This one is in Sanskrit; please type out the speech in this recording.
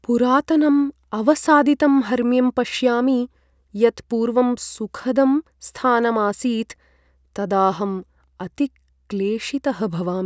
पुरातनम् अवसादितं हर्म्यं पश्यामि, यत् पूर्वं सुखदं स्थानम् आसीत्, तदाहम् अतिक्लेशितः भवामि।